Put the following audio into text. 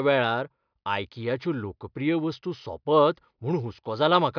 वेळार आयकियाच्यो लोकप्रीय वस्तू सोंपत म्हूण हुसको जाला म्हाका.